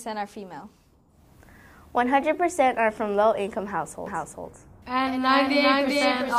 are female. 100% are from low income households. And 98%